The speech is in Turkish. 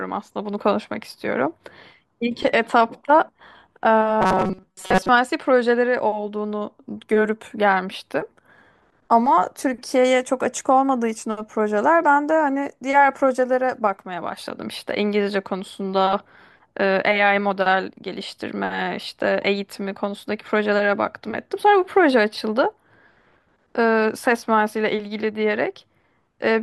aslında bunu konuşmak istiyorum. İlk etapta eee ses mühendisliği projeleri olduğunu görüp gelmiştim. Ama Türkiye'ye çok açık olmadığı için o projeler ben de hani diğer projelere bakmaya başladım. İşte İngilizce konusunda e, AI model geliştirme, işte eğitimi konusundaki projelere baktım ettim. Sonra bu proje açıldı e, ses mühendisiyle ilgili diyerek e,